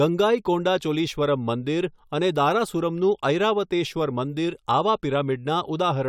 ગંગાઈકોંડાચોલીશ્વરમ્ મંદિર અને દારાસુરમનું ઐરાવતેશ્વર મંદિર આવા પિરામિડના ઉદાહરણ